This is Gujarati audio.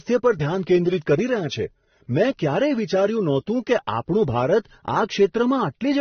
પર ધ્યાન કેન્દ્રિત કરી રહ્યા છે! મેં ક્યારેય વિચાર્યું નહોતું કે આપણું ભારત આ ક્ષેત્રમાં આટલી